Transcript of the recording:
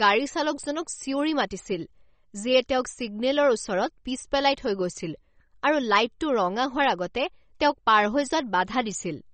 গাড়ী চালকজনক চিঞৰি মাতিছিল যিয়ে তেওঁক ছিগনেলৰ ওচৰত পিছ পেলাই থৈ গৈছিল আৰু লাইটটো ৰঙা হোৱাৰ আগতে তেওঁক পাৰ হৈ যোৱাত বাধা দিছিল।